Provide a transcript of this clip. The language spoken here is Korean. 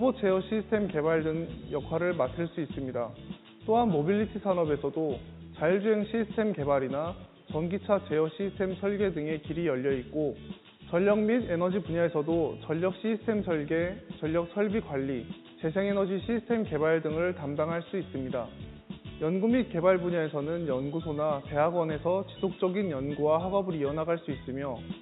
로봇 제어 시스템 개발 등 역할을 맡을 수 있습니다. 또한 모빌리티 산업에서도 자율주행 시스템 개발이나 전기차 제어 시스템 설계 등의 길이 열려 있고 전력 및 에너지 분야에서도 전력 시스템 설계, 전력 설비 관리, 재생에너지 시스템 개발 등을 담당할 수 있습니다. 연구 및 개발 분야에서는 연구소나 대학원에서 지속적인 연구와 학업을 이어나갈 수 있으며